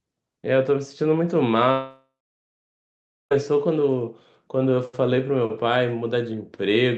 É, eu tô me sentindo muito mal começou quando, quando eu falei pro meu pai mudar de emprego,